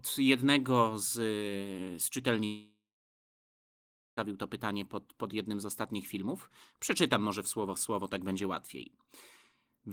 jednego z, z czytelników, zostawił to pytanie pod, pod jednym z ostatnich filmów. Przeczytam może w słowo w słowo, tak będzie łatwiej.